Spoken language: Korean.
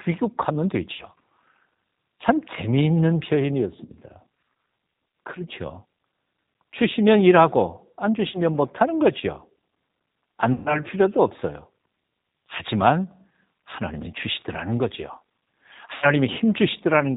귀국하면 되죠. 참 재미있는 표현이었습니다. 그렇죠. 주시면 일하고 안 주시면 못하는 거지요. 안달할 필요도 없어요. 하지만 하나님이 주시더라는 거지요. 하나님이 힘 주시더라는